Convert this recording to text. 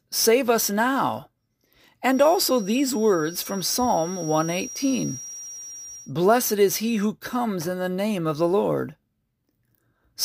Save us now! And also these words from Psalm 118 Blessed is he who comes in the name of the Lord.